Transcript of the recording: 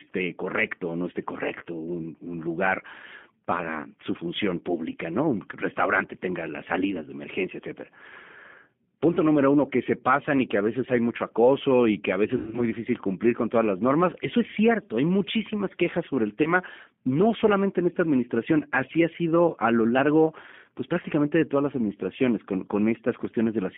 esté correcto o no esté correcto un, un lugar para su función pública, ¿no? Un restaurante tenga las salidas de emergencia, etcétera punto número uno, que se pasan y que a veces hay mucho acoso y que a veces es muy difícil cumplir con todas las normas. Eso es cierto, hay muchísimas quejas sobre el tema, no solamente en esta administración, así ha sido a lo largo, pues prácticamente de todas las administraciones, con, estas cuestiones de las